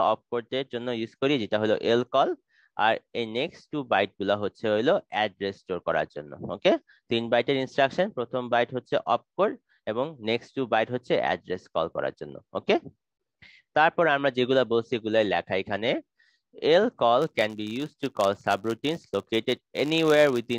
অপকোডের জন্য ইউজ করি যেটা হলো এল কল আর এই নেক্সট টু বাইট হচ্ছে হইলো অ্যাড্রেস স্টোর করার জন্য ওকে তিন বাইটের ইনস্ট্রাকশন প্রথম বাইট হচ্ছে অপকোড এবং নেক্সট টু বাইট হচ্ছে অ্যাড্রেস কল করার জন্য ওকে তারপর আমরা যেগুলো বলছি এগুলো লেখা এখানে L L call can be located to call subroutines sixty four within